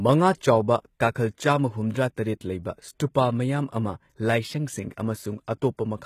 ꯃꯉꯥ ꯆꯥꯎꯕ ꯀꯥꯈꯜ ꯆꯥꯝꯃ ꯍꯨꯝꯗ꯭ꯔꯥ ꯇꯔꯦꯠ ꯂꯩꯕ, ꯁ꯭ꯇꯨꯄꯥ ꯃꯌꯥꯝ ꯑꯃ, ꯂꯥꯢꯁꯪꯁꯤꯡ ꯑꯃꯁꯨꯡ ꯑꯇꯣꯞꯄ ꯃꯈꯥ